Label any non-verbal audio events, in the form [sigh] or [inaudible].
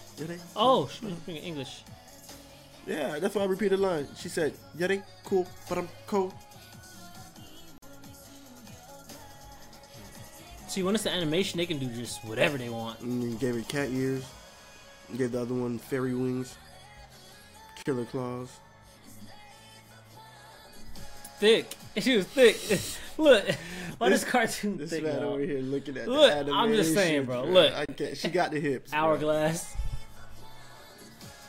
Yeah, they. Cool. Oh, speaking English. Yeah, that's why I repeat the line. She said, "Yeah, they cool, but I'm cold." See, when it's the animation, they can do just whatever they want. And mm, gave it cat ears. Gave the other one fairy wings, killer claws. Thick. [laughs] She was thick. [laughs] Look, why this, this cartoon this thick? This man over here looking at Look, the animation. I'm just saying, bro. Look, I can't, she got the hips. Hourglass.